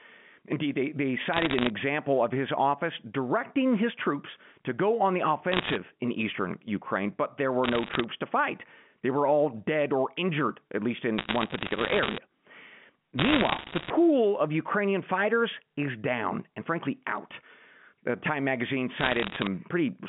Indeed, they, they cited an example of his office directing his troops to go on the offensive in eastern Ukraine, but there were no troops to fight. They were all dead or injured, at least in one particular area. Meanwhile, the pool of Ukrainian fighters is down and, frankly, out. Time magazine cited some pretty